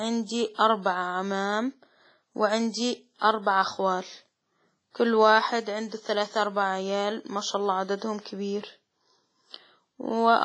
عندي أربع عمام وعندي أربع أخوال، كل واحد عنده ثلاث أربع عيال ما شا الله عددهم كبير، وأراهم